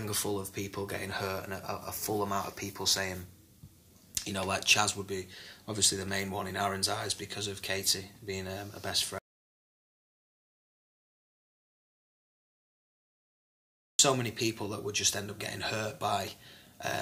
full of people getting hurt and a, a full amount of people saying, you know, like Chas would be obviously the main one in Aaron's eyes because of Katie being um, a best friend. so many people that would just end up getting hurt by